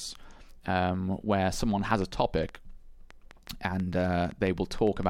um, where someone has a topic and uh, they will talk about